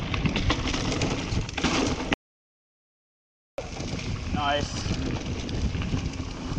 Nice.